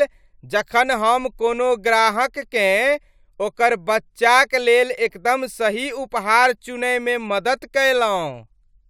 जखन हम कोनो ग्राहक केँ ओकर बच्चाक लेल एकदम सही उपहार चुनय मे मदद कयलहुँ।